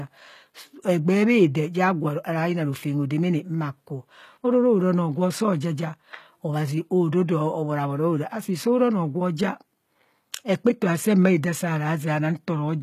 ana egbee bha da ja gwo araa yina rofem hodamana ma ku ororora onoo gwo soo jo ja obhazi ododo obhoro a bboro ara, asi soo ro anoo hekpato aasen bha ada nta ase ana nto ro